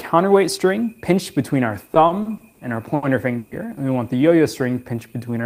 counterweight string pinched between our thumb and our pointer finger, and we want the yo-yo string pinched between our